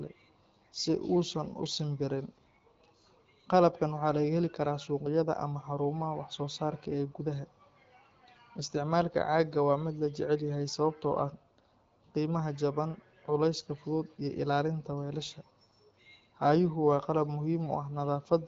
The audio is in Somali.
sii usan u simbirin qalabkan waxaa laga heli suqyada ama xaruumah wax soosaarka ee gudaha isticmaalka caaga waa mid lajeceyahay sababtoo ah qiimaha jaban culeyska fudud iyo ilalinta weelasha cagyuhu waa qalab muhim u ah nadaafadu